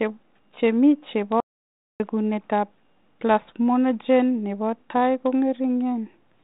che mi che bo bekunetab plasminogen nebo tai ko ng'ering'.